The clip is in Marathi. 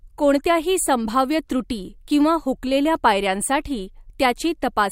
कोणत्याही संभाव्य त्रुटी किंवा हुकलेल्या पायऱ्यांसाठी त्याची तपासणी